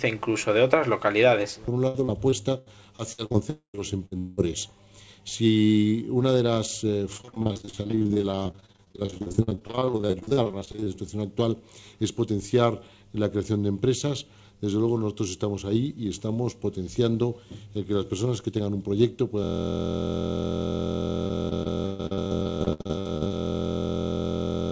e incluso de otras localidades. Por un lado, la apuesta hacia el concepto los emprendedores. Si una de las eh, formas de salir de la de la situación actual o de ayudar a la salida de la situación actual es potenciar la creación de empresas. Desde luego nosotros estamos ahí y estamos potenciando el que las personas que tengan un proyecto puedan formativas,